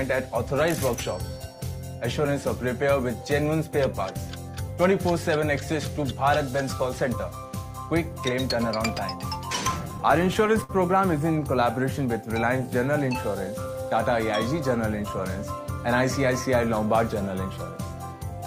at authorized workshops, assurance of repair with genuine spare parts, 24-7 access to Bharat Benz call center. Quick claim turnaround time. Our insurance program is in collaboration with Reliance General Insurance, Tata AIG General Insurance, and ICICI Lombard General Insurance.